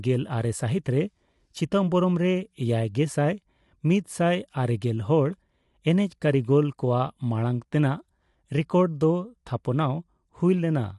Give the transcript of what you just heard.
ᱜᱮᱞ ᱟᱨᱮ ᱥᱟᱹᱦᱤᱛ ᱨᱮ ᱪᱤᱫᱟᱢᱵᱚᱨᱚᱢ ᱨᱮ ᱮᱭᱟᱭᱜᱮᱥᱟᱭ ,ᱢᱤᱫ ᱥᱟᱭ ᱟᱨᱮᱜᱮᱞ ᱦᱚᱲ ᱮᱱᱮᱡ ᱠᱟᱹᱨᱤᱜᱚᱞ ᱠᱚᱣᱟᱜ ᱢᱟᱲᱟᱝ ᱛᱮᱱᱟᱜ ᱨᱮᱠᱚᱨᱰ ᱫᱚ ᱛᱷᱟᱯᱱᱟᱣ ᱦᱩᱭ ᱞᱮᱱᱟ ᱾